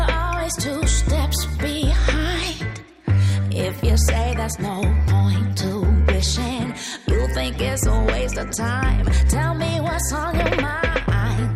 always two steps behind, if you say there's no point to wishing, you think it's a waste of time.